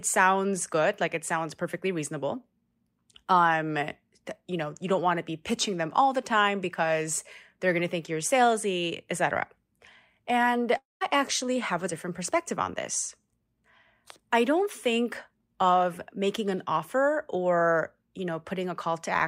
sounds good. Like it sounds perfectly reasonable. Um, you know, you don't want to be pitching them all the time because they're going to think you're salesy, etc. And I actually have a different perspective on this. I don't think of making an offer or, you know, putting a call to